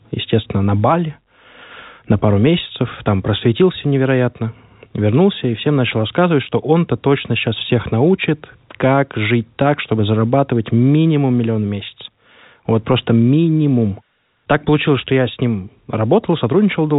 естественно, на Бали на пару месяцев, там просветился невероятно, вернулся и всем начал рассказывать, что он-то точно сейчас всех научит, как жить так, чтобы зарабатывать минимум миллион в месяц. Вот просто минимум. Так получилось, что я с ним работал, сотрудничал